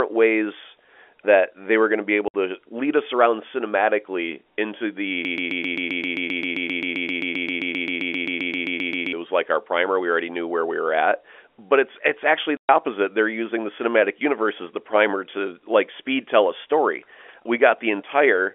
ways that they were going to be able to lead us around cinematically into the it was like our primer. We already knew where we were at. But it's it's actually opposite. They're using the cinematic universe as the primer to like speed tell a story. We got the entire